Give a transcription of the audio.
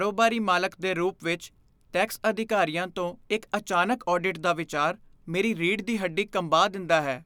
ਕਾਰੋਬਾਰੀ ਮਾਲਕ ਦੇ ਰੂਪ ਵਿੱਚ, ਟੈਕਸ ਅਧਿਕਾਰੀਆਂ ਤੋਂ ਇੱਕ ਅਚਾਨਕ ਆਡਿਟ ਦਾ ਵਿਚਾਰ ਮੇਰੀ ਰੀੜ੍ਹ ਦੀ ਹੱਡੀ ਕੰਬਾ ਦਿੰਦਾ ਹੈ।